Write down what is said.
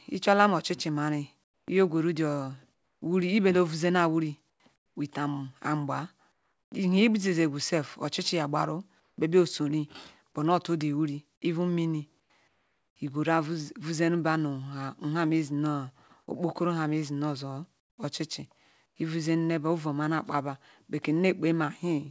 ichola ichola ma ochi-chi nmarui iyo-gweru thr wuri ibele vuzenia wuri with angba ihevuzenu bah nu hamezino okpokoro hamezino ozo ochichi evuzenu bah obuoma na kpaha beh